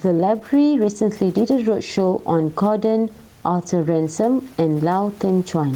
the library recently did a roadshow on Gordon Arthur Ransome and Lau Teng Chuan